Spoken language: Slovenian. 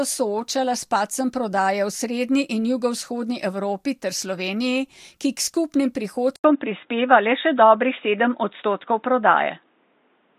soočala s padcem prodaje v srednji in jugovzhodni Evropi ter Sloveniji, ki k skupnim prihodkom prispeva le še dobrih sedem odstotkov prodaje.